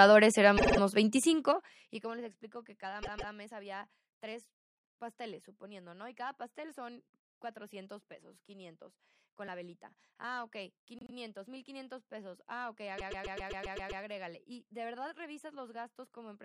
éramos 25 y como les explico que cada mes había tres pasteles, suponiendo, ¿no? Y cada pastel son 400 pesos, 500 con la velita. Ah, ok, 500, 1500 pesos. Ah, ok, agrégale. Y de verdad revisas los gastos como